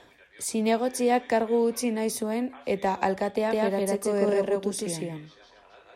Zinegotziak kargu utzi nahi zuen eta alkateak geratzeko erregutu zion.